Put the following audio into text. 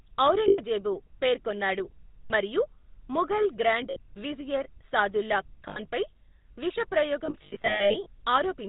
ఔరంగజేబు పేర్కొన్నాడు మరియు Mughal grand vizier Sadullah ఖాన్పై విషప్రయోగం చేశాడని